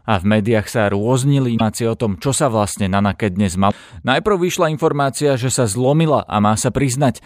a v médiách sa rôznili informácie o tom, čo sa vlastne na Nake dnes malo Najprv vyšla informácia, že sa zlomila a má sa priznať.